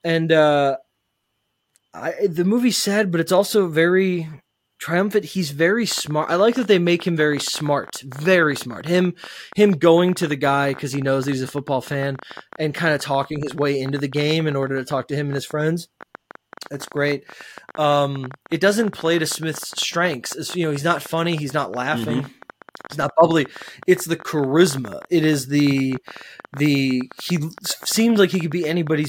and uh i the movie's sad but it's also very triumphant he's very smart i like that they make him very smart very smart him him going to the guy because he knows he's a football fan and kind of talking his way into the game in order to talk to him and his friends that's great um, it doesn't play to Smith's strengths. It's, you know, he's not funny. He's not laughing. Mm-hmm. He's not bubbly. It's the charisma. It is the the he seems like he could be anybody's